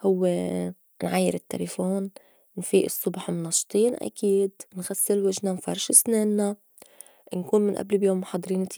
هوّ نعيّر التّلفون نفيئ الصّبح منشطين أكيد نغسّل وجنا، نفرشي سنانّا، نكون من ئبل بيوم محضرين